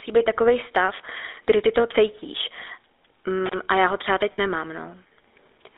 být takový stav, kdy ty to cítíš. Mm, a já ho třeba teď nemám, no.